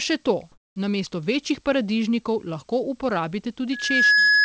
še to, namesto večjih paradižnikov lahko uporabite tudi češnjeve.